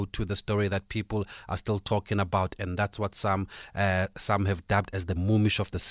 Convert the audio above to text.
to the story that people are are still talking about, and that's what some uh, some have dubbed as the Mumish of the